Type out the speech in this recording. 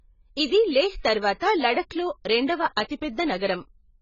ఇది లేహ్ తర్వాత లడఖ్లో రెండవ అతిపెద్ద నగరం.